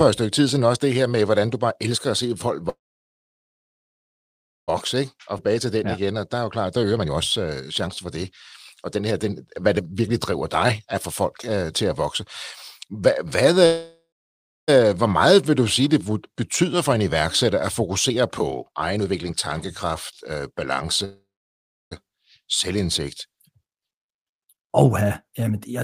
for et stykke tid siden, også det her med, hvordan du bare elsker at se folk vokse, ikke? og tilbage til den ja. igen, og der er jo klart, der øger man jo også øh, chancen for det. Og den her, den, hvad det virkelig driver dig, at få folk øh, til at vokse. Hvad, hvad, øh, hvor meget vil du sige, det betyder for en iværksætter at fokusere på egenudvikling, tankekraft, øh, balance, selvindsigt, ja, men jeg,